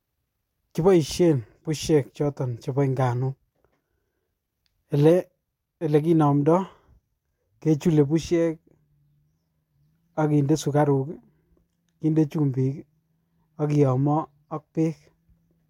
Kiboisien bushek choto chepo nganuk elekinomto kechule busiek akinde sukaruk, kinde chumbik akiyomo ak beek